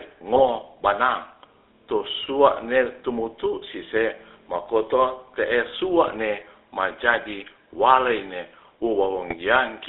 ngo banang to suane tumutu sise makoto te'es suane majadi walene wowawuyan